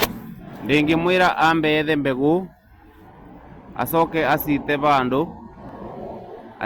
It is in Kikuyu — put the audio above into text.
Ndĩngĩmwĩra ambe ethe mbegũ, acoke aciite vandũ,